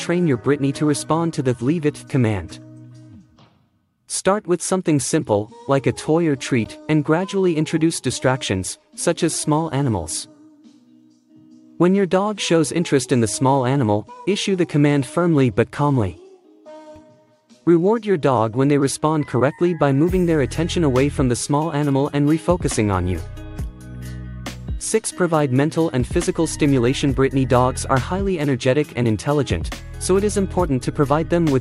Train your Brittany to respond to the It command. Start with something simple, like a toy or treat, and gradually introduce distractions, such as small animals. When your dog shows interest in the small animal, issue the command firmly but calmly. Reward your dog when they respond correctly by moving their attention away from the small animal and refocusing on you. 6. Provide mental and physical stimulation Brittany dogs are highly energetic and intelligent, so it is important to provide them with